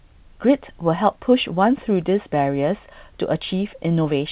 grit will help push one through these barriers to achieve innovation